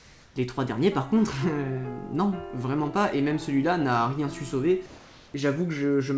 Les trois derniers, par contre, euh, non, vraiment pas. Et même celui-là n'a rien su sauver. J'avoue que je,